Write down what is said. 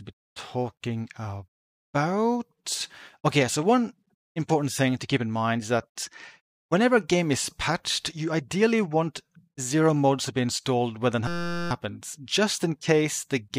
to be talking about. Okay, so one important thing to keep in mind is that whenever a game is patched, you ideally want zero mods to be installed when that happens, just in case the game